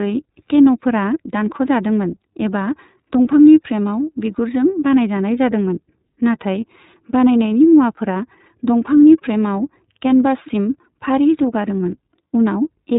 केन'फोरा दानख'जादोंमोन एबा दंफांनि फ्रेमाव बिगुरजों बानायजानाय जादोंमोन, नाथाय बानायनायनि मुवाफोरा दंफांनि फ्रेमाव केनभाससिम फारि जौगादोंमोन, उनाव